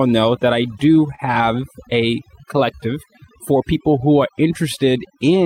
all know that I do have a collective for people who are interested